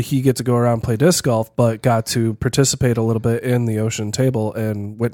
he get to go around play disc golf, but got to participate a little bit in the ocean table and